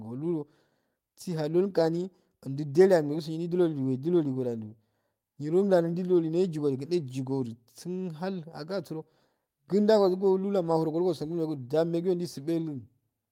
golludo si halddo gani undi doluya ndidulodu si halddo gani undi doluya ndidulodu wed wolude ndu niro ndalu ndildlohu wed wolkden ndu niro ndulu ndililow nejigo negigo do su sun hau agai asuro kunda gogi golu llam haragu go sogudo dameguyo